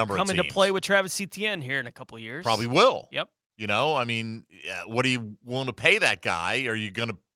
come into play with Travis Etienne here in a couple of years. Probably will. Yep. You know, I mean, what are you willing to pay that guy? Are you going to